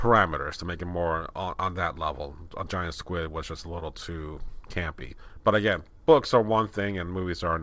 parameters to make it more on, on, that level. A giant squid was just a little too campy. But again, books are one thing and movies are